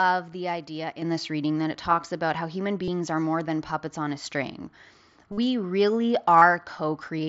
love the idea in this reading that it talks about how human beings are more than puppets on a string. We really are co